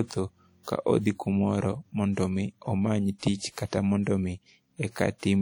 ka odhi kamoro mondo mi omany tich kata mondo mi eka tim